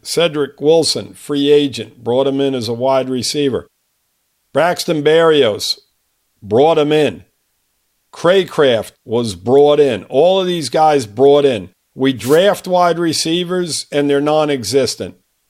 Cedric Wilson, free agent, brought him in as a wide receiver. Braxton Barrios brought him in. Cracraft was brought in. All of these guys brought in. We draft wide receivers and they're non existent.